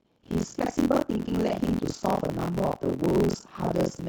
his flexible thinking led him to solve a number of the world's hardest